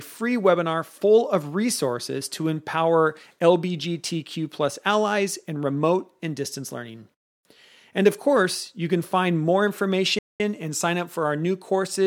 free webinar full of resources to empower LBGTQ plus allies in remote and distance learning. And of course, you can find more information and sign up for our new courses